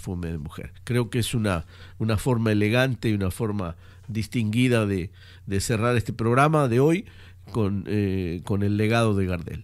Perfume de Mujer. Creo que es una, una forma elegante y una forma distinguida de, de cerrar este programa de hoy con, eh, con el legado de Gardel.